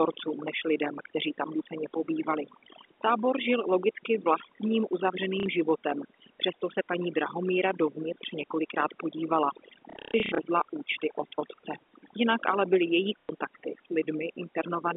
dozorcům než lidem, kteří tam luceně pobývali. Tábor žil logicky vlastním uzavřeným životem, přesto se paní Drahomíra dovnitř několikrát podívala, to když vezla účty od otce. Jinak ale byly její kontakty s lidmi internovanými